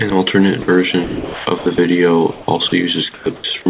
An alternate version of the video also uses clips from